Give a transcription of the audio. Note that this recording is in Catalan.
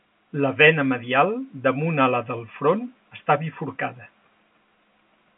La vena medial damunt ala del front està bifurcada.